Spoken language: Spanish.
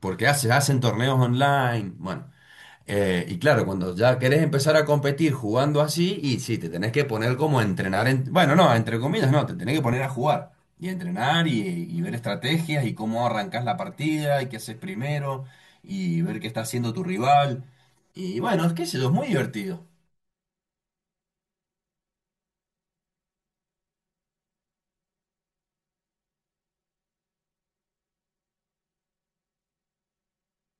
porque hace, hacen torneos online. Bueno, eh, y claro, cuando ya querés empezar a competir jugando así, y sí, te tenés que poner como a entrenar. en- bueno, no, entre comillas, no, te tenés que poner a jugar y a entrenar y, y ver estrategias y cómo arrancás la partida y qué haces primero y ver qué está haciendo tu rival. Y bueno, es que sé yo, es muy divertido.